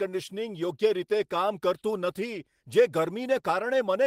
conditioning યોગ્ય રીતે કામ કરતું નથી, જે ગરમીને કારણે મને